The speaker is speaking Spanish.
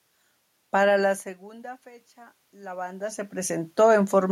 Para la segunda fecha, la banda se presentó en forma